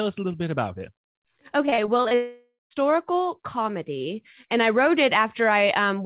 us a little bit about it. Okay, well, it historical comedy, and I wrote it after I um,